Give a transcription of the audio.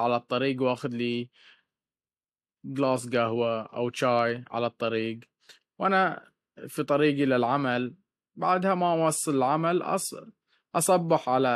على الطريق وأخذ لي كوب قهوة أو شاي على الطريق وأنا في طريقي الى العمل, بعد ما أوصل العمل أصبح على